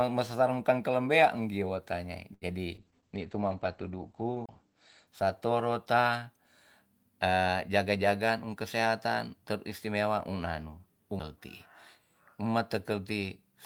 ma sasarungkan kelembean gi wata nyai jadi nitu. mampatu nuku satoro ta jaga jaga ung kesehatan teristimewa ung nanu uma tekel ti uma tekel tii